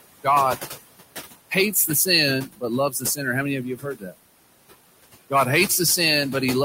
God hates the sin but loves the sinner. How many of you have heard that? God hates the sin but he